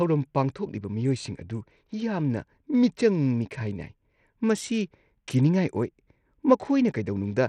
ꯊꯧꯔꯝ ꯄꯥꯡꯊꯣꯛꯂꯤꯕ ꯃꯤꯌꯣꯏꯁꯤꯡ ꯑꯗꯨ ꯌꯥꯝꯅ ꯃꯤꯆꯪ-ꯃꯤꯈꯥꯏ ꯅꯥꯏ, ꯃꯁꯤ ꯀꯤꯅꯤꯡꯉꯥꯏ ꯑꯣꯏ꯫ ꯃꯈꯣꯏꯅ ꯀꯩꯗꯧꯅꯨꯡꯗ